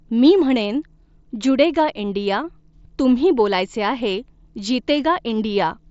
मी म्हणेन जुड़ेगा इंडिया, तुम्ही बोलायचे आहे, जीतेगा इंडिया.